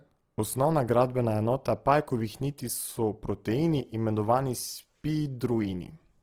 Osnovna gradbena enota pajkovih niti so proteini, imenovani spidroini.